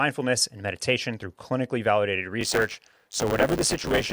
mindfulness and meditation through clinically validated research. So, whatever the situation,